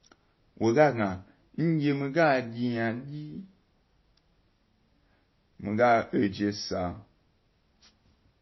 Wo ga gna ndye mi ga dyi ynadyi mi eje sa